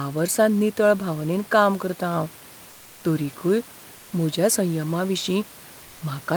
वर्सां नितळ भावनेन काम करतां हांव, तरीकय म्हज्या संयमाविशीं म्हाकाच